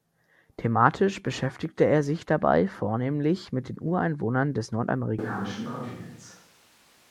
Thematisch beschäftigte er sich dabei vornehmlich mit den Ureinwohnern des nordamerikanischen Kontinents.